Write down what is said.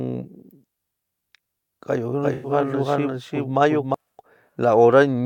ka ɨó nayú xi maáyo la hora